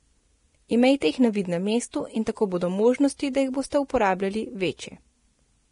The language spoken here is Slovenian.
Imejte jih na vidnem mestu in tako bodo možnosti, da jih boste uporabljali, večje.